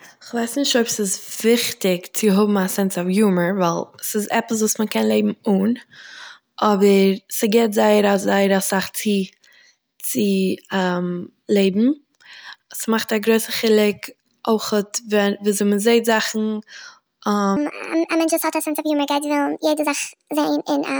איך ווייס נישט אויב ס'איז וויכטיג צו האבן א סענס אוו יומאר, ווייל ס'איז עפעס וואס מ'קען לעבן אן. אבער, ס'גיט זייער זייער אסאך צו, צו לעבן, ס'מאכט א גרויסע חילוק אויכ'עט ווען- וויאזוי מ'זעהט זאכן א מענטש וואס האט א סענס אוו יומאר גייט וועלן זעהן יעדער זאך אין א